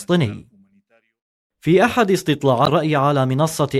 الفلسطيني. في أحد استطلاعات الرأي على منصة